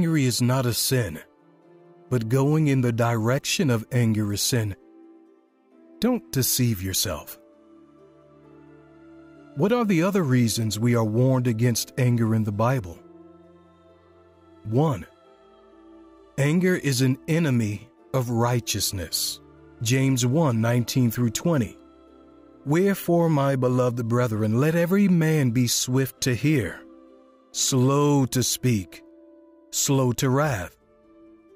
angry is not a sin, but going in the direction of anger is sin. Don't deceive yourself. What are the other reasons we are warned against anger in the Bible? 1. Anger is an enemy of righteousness. James 1 19 through 20. Wherefore, my beloved brethren, let every man be swift to hear, slow to speak, slow to wrath.